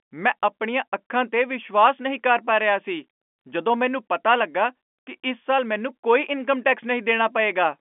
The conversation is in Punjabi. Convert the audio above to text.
ਮੈਂ ਆਪਣੀਆਂ ਅੱਖਾਂ 'ਤੇ ਵਿਸ਼ਵਾਸ ਨਹੀਂ ਕਰ ਪਾ ਰਿਹਾ ਸੀ!ਜਦੋਂ ਮੈਨੂੰ ਪਤਾ ਲੱਗਾ ਕਿ ਇਸ ਸਾਲ ਮੈਨੂੰ ਕੋਈ ਇਨਕਮ ਟੈਕਸ ਨਹੀਂ ਦੇਣਾ ਪਏਗਾ।